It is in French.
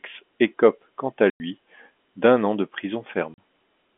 écope quant à lui d'un an de prison ferme.